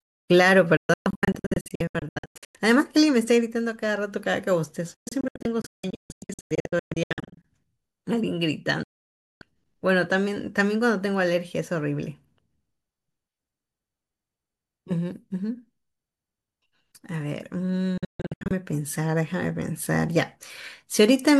Claro, para darnos cuenta de si es verdad. Además que alguien me está gritando a cada rato, cada que bostezo. Yo siempre tengo sueño, así que estaría todo el día alguien gritando. Bueno, también, también cuando tengo alergia es horrible. Ujú, ujú. A ver, mm, déjame pensar, déjame pensar. Ya. Si ahorita